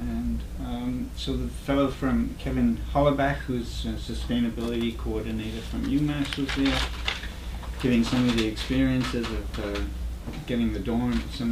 and um, so the fellow from Kevin Hollerbach, who's a sustainability coordinator from UMass, was there, giving some of the experiences of. Uh, getting the dorm, some